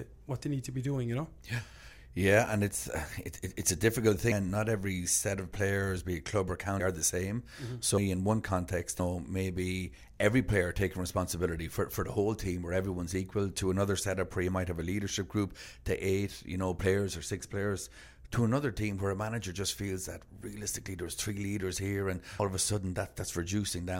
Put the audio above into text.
what they need to be doing. You know? Yeah. Yeah, and it's it, it, it's a difficult thing again, not every set of players, be it club or county, are the same. Mm-hmm. So in one context, know, maybe every player taking responsibility for, for the whole team where everyone's equal. To another setup where you might have a leadership group to eight, you know, players or six players to another team where a manager just feels that realistically there's three leaders here and all of a sudden that that's reducing down